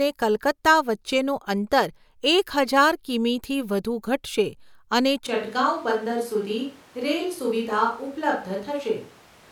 અને કલકત્તા વચ્ચેનું અંતર એક હજાર કિમીથી વધુ ઘટશે અને ચટગાંવ બંદર સુધી રેલ સુવિધા ઉપલબ્ધ થશે.